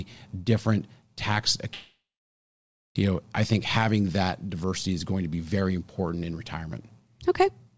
different." tax you know, I think having that diversity is going to be very important in retirement. Okay.